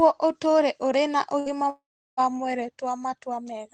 ũtũũre ũrĩ na ũgima wa mwĩrĩ tua matua mega.